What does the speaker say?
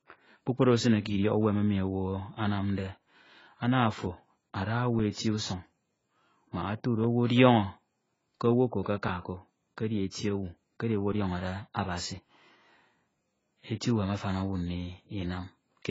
kpukpru oro esine k’idiọk uwen emi owu anamde, ana afo ada owu eti usuñ mak otudo owu ọdiọñọ k’owu oko akaka ko kedi eti owu, k’edi owu emi ọdiọñọde Abasi. Eti uwem atan owu ndinam kini